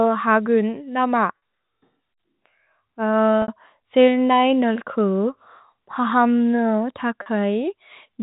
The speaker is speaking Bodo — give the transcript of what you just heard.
ह्गुन् न्म। स्êर् न्इ नोल् कू फहम् न् थकै